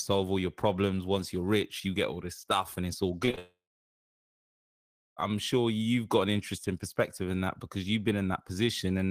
solve all your problems. Once you're rich, you get all this stuff and it's all good. I'm sure you've got an interesting perspective in that because you've been in that position and